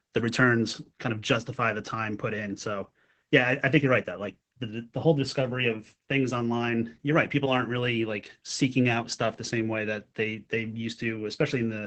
the returns kind of justify the time put in. So yeah, I, I think you're right that like the the whole discovery of things online, you're right. People aren't really like seeking out stuff the same way that they they used to, especially in the